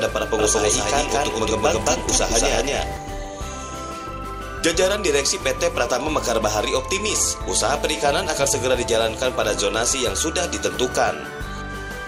para pengusaha ikan untuk mengembangkan usahanya. Jajaran Direksi PT Pratama Mekar Bahari optimis, usaha perikanan akan segera dijalankan pada zonasi yang sudah ditentukan.